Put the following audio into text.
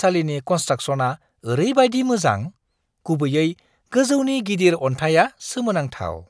थानसालिनि कन्सट्राकस'नआ ओरैबायदि मोजां, गुबैयै गोजौनि गिदिर अन्थाइया सोमोनांथाव!